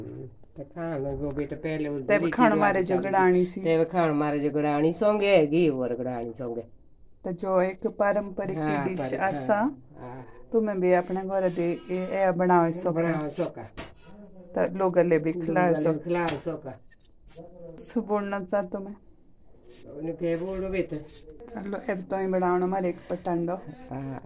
ते तो खाना लो बेटा पहले ते खान मारे जो सी ते खान मारे जो सोंगे घी और गड़ानी सोंगे तो जो एक पारंपरिक हाँ, डिश आसा हाँ, तुम्हें तो भी अपने घर दे ए ए बनाओ सो बनावे सो का तो लोग ले भी खिलावे सो खिलावे सो का सुबोड़ना चाहता मैं Nuk e vuru vetës. Allo, e vëtojnë bërano ma rekë për të ndo.